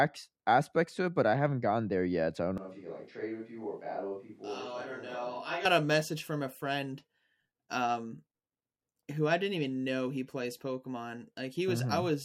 X aspects to it, but I haven't gotten there yet. So I don't know if you could like trade with people or battle with people. Oh, I don't know. I got a message from a friend, um, who I didn't even know he plays Pokemon. Like he was, mm-hmm. I was